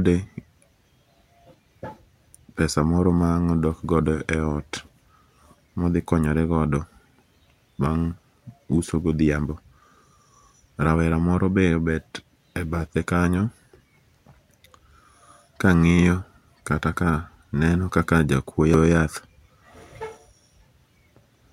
pesa moro ma ang' odok godo e ot mothikonyeregodo bang' uso gothiambo, rawera moro be obet e bathe kanyo kangi'yo kata ka neno kaka jakuo kuoyo yath.